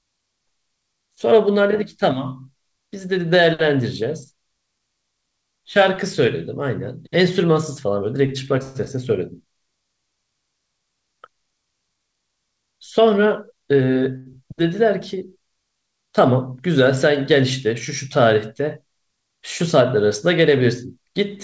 Sonra bunlar dedi ki tamam. Biz dedi değerlendireceğiz. Şarkı söyledim aynen. Enstrümansız falan böyle direkt çıplak sesle söyledim. Sonra e, dediler ki tamam güzel sen gel işte şu şu tarihte şu saatler arasında gelebilirsin. Gittim